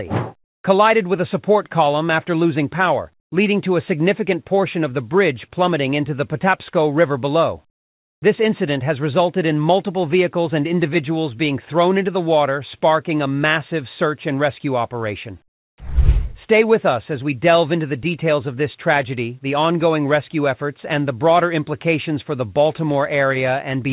Dali, collided with a support column after losing power, leading to a significant portion of the bridge plummeting into the Patapsco River below. This incident has resulted in multiple vehicles and individuals being thrown into the water, sparking a massive search and rescue operation. Stay with us as we delve into the details of this tragedy, the ongoing rescue efforts, and the broader implications for the Baltimore area and